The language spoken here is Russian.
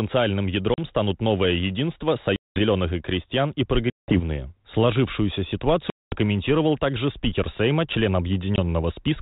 потенциальным ядром станут новое единство, союз зеленых и крестьян и прогрессивные. Сложившуюся ситуацию прокомментировал также спикер Сейма, член объединенного списка